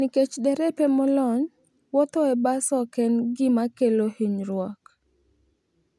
Nikech derepe molony, wuotho e bas ok en gima kelo hinyruok.